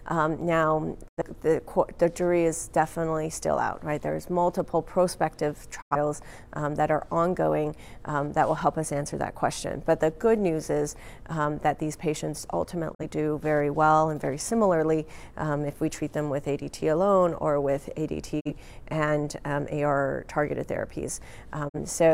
Um, now, the, the, jury is definitely still out, right? There's multiple prospective trials um, that are ongoing um, that will help us answer that question. But the good news is um, that these patients ultimately do very well and very similarly um, if we treat them with ADT alone or with ADT and and um, AR targeted therapies. Um, so